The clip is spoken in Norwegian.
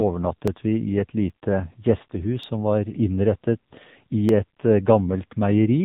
overnattet vi i et lite gjestehus som var innrettet i et gammelt meieri.